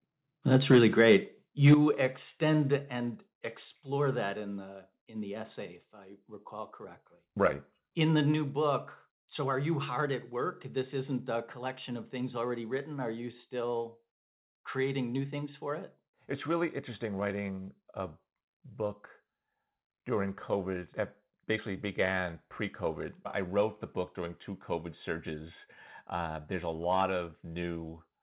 That's really great you extend and explore that in the in the essay, if I recall correctly. Right. In the new book, so are you hard at work? This isn't a collection of things already written. Are you still creating new things for it? It's really interesting writing a book during COVID that basically began pre COVID. I wrote the book during two COVID surges. Uh, there's a lot of new